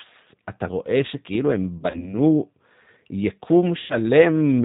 פיפס אתה רואה שכאילו הם בנו יקום שלם